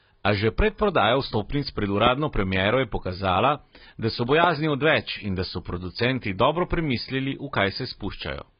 A že predprodaja vstopnic pred uradno premiero je pokazala, da so bojazni odveč in da so producenti dobro premislili, v kaj se spuščajo.